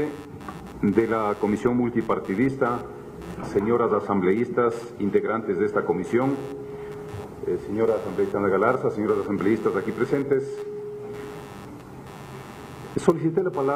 de la comisión multipartidista, señoras asambleístas, integrantes de esta comisión, eh, señora asambleísta Ana Galarza, señoras asambleístas aquí presentes, Solicité la